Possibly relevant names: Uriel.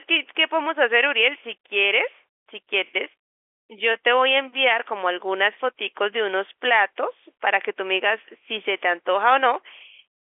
qué, qué podemos hacer, Uriel? Si quieres, si quieres, yo te voy a enviar como algunas foticos de unos platos para que tú me digas si se te antoja o no